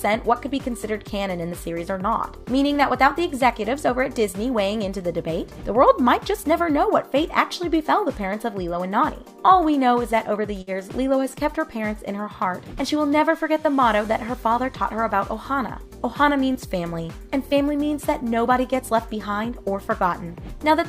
what could be considered canon in the series or not, meaning that without the executives over at Disney weighing into the debate, the world might just never know what fate actually befell the parents of Lilo and Nani. All we know is that over the years, Lilo has kept her parents in her heart, and she will never forget the motto that her father taught her about Ohana, Ohana means family, and family means that nobody gets left behind or forgotten. Now, the